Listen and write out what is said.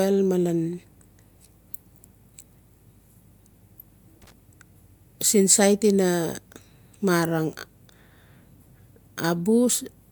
malen siin sait ina marang abus